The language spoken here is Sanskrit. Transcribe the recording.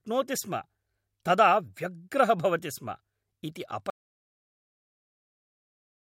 शक्नोति स्म तदा व्यग्रः भवति स्म इति